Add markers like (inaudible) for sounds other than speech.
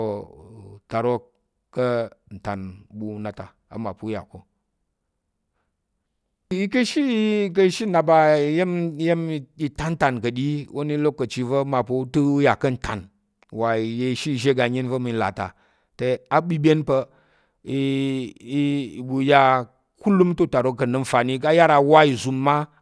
utarok ka̱ ǹtán ɓu nna ta ama pa̱ u yà ko, ka̱ ashiyi ka̱ shiyi oga iya̱m nnap og iya̱m itántán pa̱ ɗi woni lokaci va̱ mma pa̱ u yà ká̱ dər ntán wa ashe izhé iga ayin va̱ mi là ta. te abyebyen pa̱ (hesitation) ɓu ya kulum te ɓu yà utarok ka̱ nəm nfani ká̱ a yar awá ìzum ma